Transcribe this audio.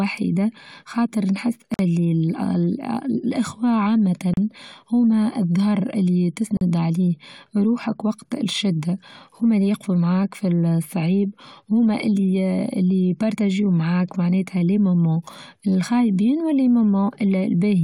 وحيدة، خاطر نحس اللى الإخوة عامة هما الظهر اللي تسند عليه روحك وقت الشدة، هما اللي يقفوا معاك في الصعيب هوما اللي اللي يبارطاجو معاك معناتها ليمموا الخايبين وليمموا الباهين